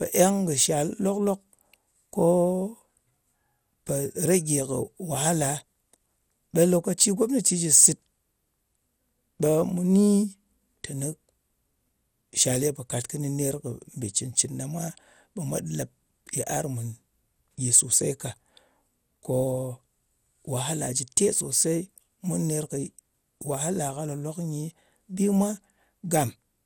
eng kɨ shal lok-lok, ko rage kɨ wahala. Ɓè lòkaci mu ni gomnati jɨ sɨt, ɓe mu ni teni shal kɨni ye pò kàt kɨnɨ ner kɨ mbì cɨn-cɨn ɗa mwa, ɓe mwa lēp yiar mùn yè susey ka. Ko wahala jɨ te susey. Mun ner kɨ wahala ka lòlok nyɨ. Bi mwa gàm.